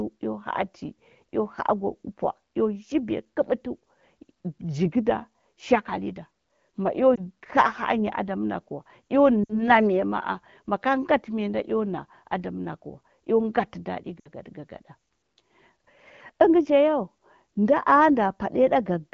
eo ha’ati eo ha’agwa upwa, eo zhibiya kəbəteu, jigə da, shakali ɗa ma eo ha’a haanyi aɗa mənakə wa eo na miya ma’a maka ngati miya nɗa eon a aɗa mənakə wa, eo ngati ɗaɗi gagaɗe gagada əngə ja yo, nɗa a nɗa paɗəya ɗa gagaɗə